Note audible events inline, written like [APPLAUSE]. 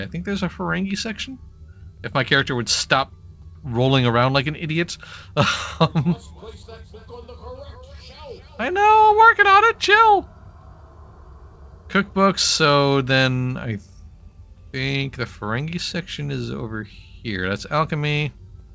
I think there's a Ferengi section. If my character would stop rolling around like an idiot. [LAUGHS] Um, I know, I'm working on it. Chill. Cookbooks. So then I think the Ferengi section is over here. That's alchemy.